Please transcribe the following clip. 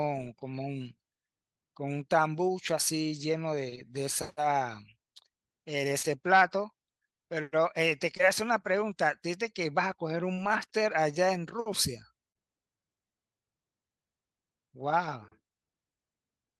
con, como un, con un tambucho así lleno de, de esa, eh, de ese plato pero eh, te quería hacer una pregunta. Dices que vas a coger un máster allá en Rusia. Wow.